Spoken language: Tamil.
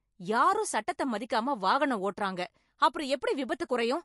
யாரும் சட்டத்த மதிக்காம வாகனம் ஓட்டுறாங்க, அப்புறம் எப்படி விபத்து குறையும்?